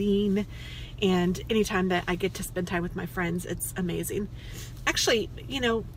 And anytime that I get to spend time with my friends, it's amazing. Actually, you know,